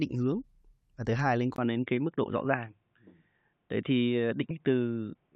định hướng và thứ hai liên quan đến cái mức độ rõ ràng đấy thì định từ